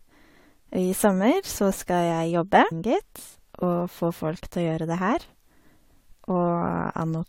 Og i sommer så skal jeg jobbe Lingit og få folk til å gjøre det her og